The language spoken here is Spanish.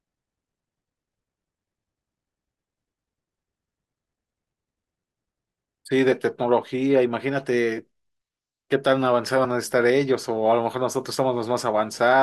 sí, de tecnología, imagínate qué tan avanzados van a estar ellos, o a lo mejor nosotros somos los más avanzados.